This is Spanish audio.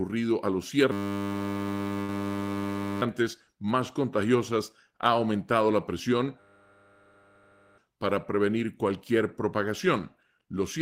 recurrido a los cierres, variantes más contagiosas ha aumentado la presión para prevenir cualquier propagación. Los